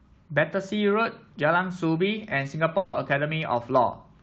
Battersea Road Jalan Soo Bee and Singapore Academy of Law